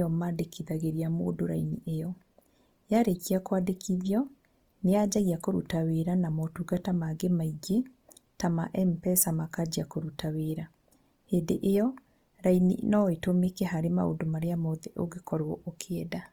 o mandĩkĩthagĩria mũndũ raini ĩyo, yarĩkia kwandĩkithio nĩ ya njagĩrĩria kũruta wĩra na motungata mangĩ maingĩ, ta ma Mpesa makambia kũruta wĩra, hĩndĩ ĩyo raini no ĩtũmĩke harĩ maũndũ marĩa mothe ũngĩkorwo ũkĩenda.